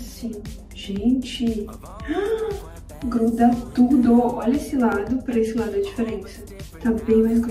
assim. Gente, gruda tudo. Olha esse lado, pra esse lado é a diferença. Tá bem mais